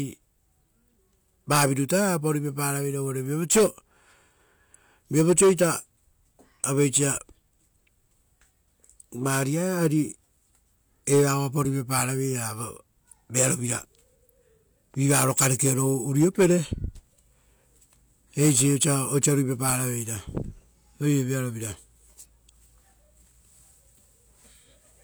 ari evapa ruipapa ravere. Vearovira.